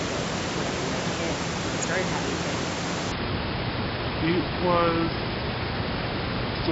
ago when I had my kids. That when I started having kids, it was. So